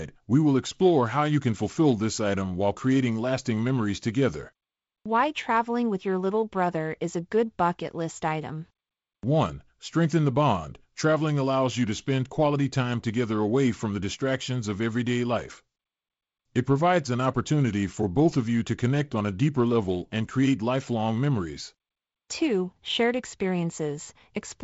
we will explore how you can fulfill this item while creating lasting memories together. Why traveling with your little brother is a good bucket list item. 1. Strengthen the bond. Traveling allows you to spend quality time together away from the distractions of everyday life. It provides an opportunity for both of you to connect on a deeper level and create lifelong memories. 2. Shared experiences. Exploring